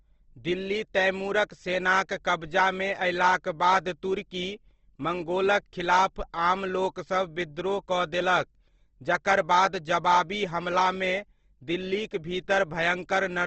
दिल्ली तैमूरक सेनाक कब्जामे अयलाक बाद तुर्की, मड़्गोलक खिलाफ आमलोकसभ विद्रोह कऽ देलक, जकर बाद जबाबी हमलामे दिल्लीक भीतर भयङ्कर